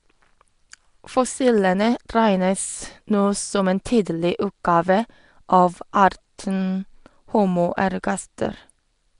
Fossilene regnes nå som en tidlig utgave av arten Homo ergaster.